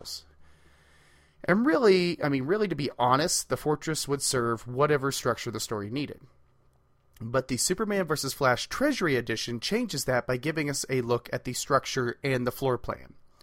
And really, I mean, really, to be honest, the fortress would serve whatever structure the story needed. But the Superman vs. Flash Treasury Edition changes that by giving us a look at the structure and the floor plan.